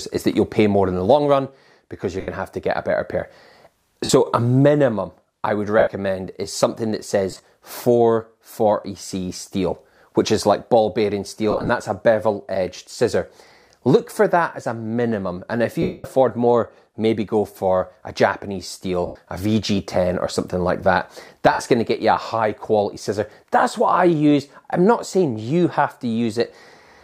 is that you'll pay more in the long run because you're gonna have to get a better pair. So a minimum I would recommend is something that says 440C steel, which is like ball bearing steel, and that's a bevel edged scissor. Look for that as a minimum, and if you afford more, maybe go for a Japanese steel, a VG10 or something like that. That's gonna get you a high quality scissor. That's what I use. I'm not saying you have to use it.